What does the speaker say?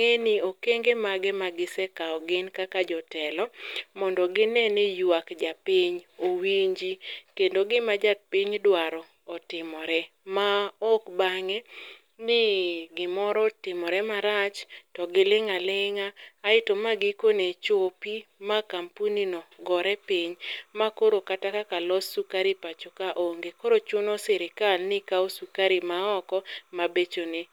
ni okenge ma gise kaw gin kaka jotelo mondo gine ni yuak japiny owinji kendo gima jopiny dwaro otimore. Ma ok bang'e ni gimoro otimore marach to giling' alin'ga aeto gikone chopi ma kampuni no gore piny. Ma koro kata kaka los sukari e pinya ka onge koro chuni sirikal ni kaw sukari ma oko mabeche ne